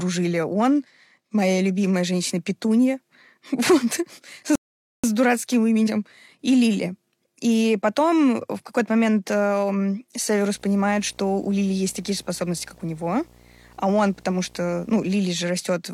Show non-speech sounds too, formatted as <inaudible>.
дружили. Он, моя любимая женщина Петунья, <laughs> вот, с дурацким именем, и Лили. И потом в какой-то момент э, Северус понимает, что у Лили есть такие же способности, как у него. А он, потому что, ну, Лили же растет